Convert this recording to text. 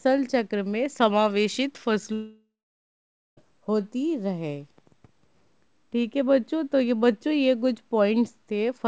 फसल चक्र में समावेशित फसलों होती रहे ठीक है बच्चों तो ये बच्चों ये कुछ पॉइंट्स थे